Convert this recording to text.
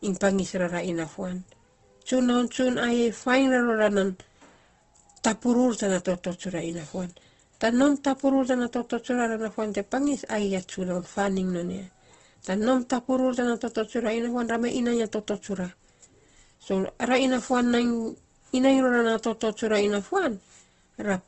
iny pangis rara inafuan. Tsunaun tsun ayei faan raroran tapurur tana toto tsura inafuan. Tan nom tapurur tan toto tsura ra nafuan te pangis, ayei na tsunaun faan iny non ya. Tan nom tapurur tana toto tsura, rama inai a toto tsura. So ra inafuan nainy iinai rora na toto tsura inafuan, ra